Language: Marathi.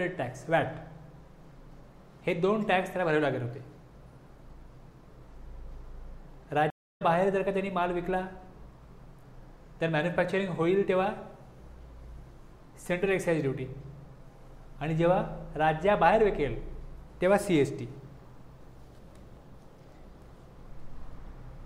टॅक्स वॅट हे दोन टॅक्स त्याला भरावे लागत होते राज्याबाहेर जर का त्यांनी माल विकला तर मॅन्युफॅक्चरिंग होईल तेव्हा सेंट्रल एक्साईज ड्युटी आणि जेव्हा राज्याबाहेर विकेल तेव्हा सी एस टी